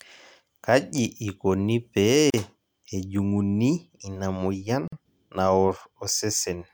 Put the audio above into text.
kaji ikoni pee ejung'uni ina moyian naor osesen?